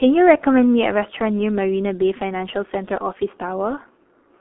can you recommend me a restaurant near Marina Bay Financial Centre Office Tower